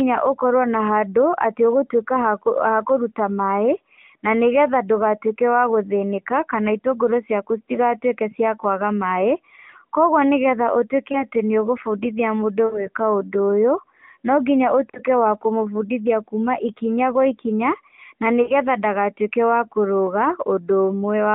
ũkorwo na handũ atĩ ũgũtuĩka hakũruta maĩ, na nĩgetha ndũgatwĩke wa gũthĩnĩka na itũngũrũ ciaku citigatuĩke cia kwaga maĩ, kwoguo nĩgetha ũtuĩke atĩ nĩ ũgũbundithia mũndũ gwĩka ũndũ ũyũ, no nginya ũtuĩke wa kũmũbundithia kuuma ikinya gwa ikinya, na nĩgetha ndagatuĩke wa kũrũga ũndũ ũmwe wa